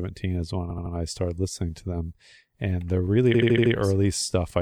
is when I started listening to them, and the really early stuff I